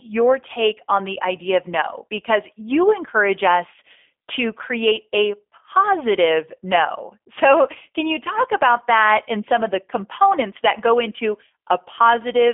your take on the idea of no because you encourage us to create a positive no. So, can you talk about that and some of the components that go into a positive